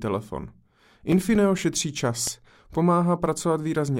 telefon. Infineo šetří čas, pomáhá pracovat výrazně